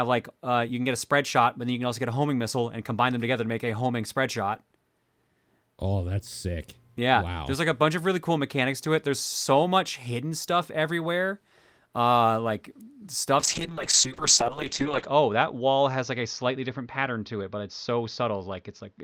like uh, you can get a spread shot, but then you can also get a homing missile and combine them together to make a homing spread shot. Oh, that's sick. Yeah. Wow. There's like a bunch of really cool mechanics to it. There's so much hidden stuff everywhere. Uh, like stuff's hidden like super subtly too. Like, oh, that wall has like a slightly different pattern to it, but it's so subtle. Like it's like